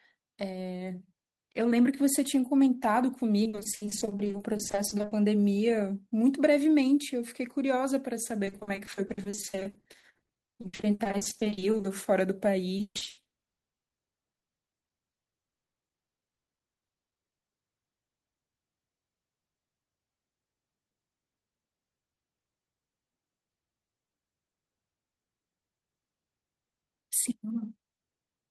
É, Eu lembro que você tinha comentado comigo, assim, sobre o processo da pandemia, muito brevemente. Eu fiquei curiosa para saber como é que foi para você enfrentar esse período fora do país. Sim.